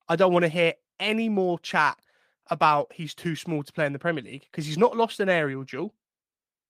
I don't want to hear any more chat about he's too small to play in the Premier League because he's not lost an aerial duel,